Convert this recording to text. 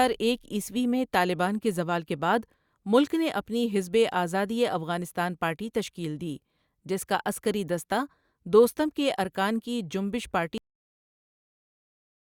ایک عیسوی میں طالبان کے زوال کے بعد ملک نے اپنی حزب آزادیٔ افغانستان پارٹی تشکیل دی، جس کا عسکری دستہ دوستم کے ارکان کی جنبش پارٹی چکا